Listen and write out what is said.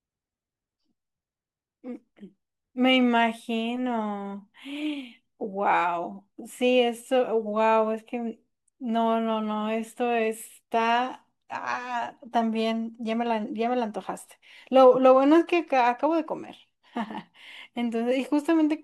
Me imagino. Wow. Sí, esto, wow, es que no, no, no, esto está ah, también, ya me la, ya me la antojaste. Lo, lo bueno es que aca- acabo de comer. Entonces, y justamente